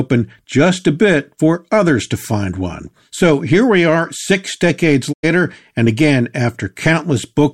open just a bit for others to find one. So here we are, six decades later, and again, after countless books,